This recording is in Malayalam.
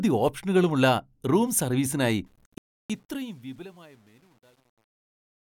ഓപ്ഷനുകളുമുള്ള റൂം സർവീസിനായി ഇത്രയും വിപുലമായ മെനു ഉണ്ടാകുമെന്ന് ഞാൻ